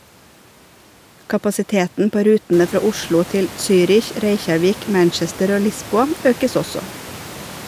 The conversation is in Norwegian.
Kapasiteten på rutene fra Oslo til Zürich, Reykjavik, Manchester og Lisboa økes også.